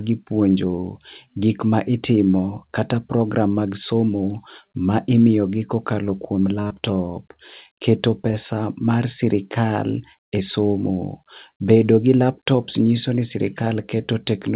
gi puonjo, gik ma itimo kata program mag somo ma imiyo gi ka okalo kuom laptop. Keto pesa mar sirkal e somo bedo gi laptops ng'iso ni sirkal keto